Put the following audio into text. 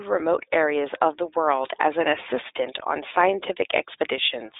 remote areas of the world as an assistant on scientific expeditions.